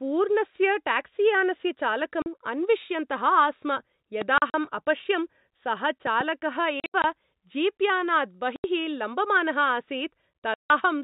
पूर्णस्य ट्याक्सीयानस्य चालकम् अन्विष्यन्तः आस्म, यदाहम् अपश्यं सः चालकः एव जीप्यानात् बहिः लम्बमानः आसीत् तदाहं